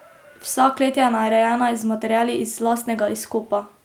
Vsa klet je narejena z materiali iz lastnega izkopa.